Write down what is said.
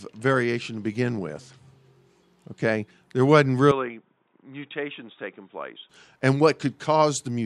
variation to begin with. Okay, there wasn't really mutations taking place and what could cause the